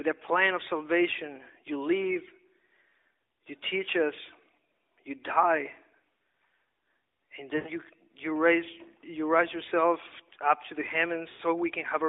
with a plan of salvation. You live, you teach us, you die, and then you, you, raise, you rise yourself up to the heavens so we can have a